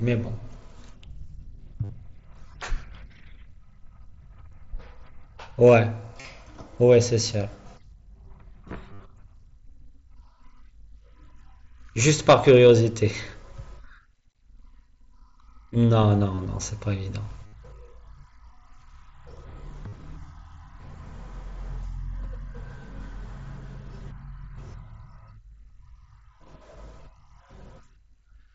mais bon. Ouais, ouais, c'est sûr. Juste par curiosité. Non, non, non, c'est pas évident.